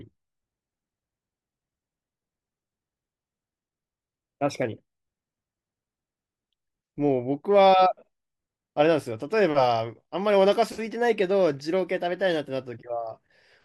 確かに。もう僕は、あれなんですよ。例えば、あんまりお腹空いてないけど、二郎系食べたいなってなった時は、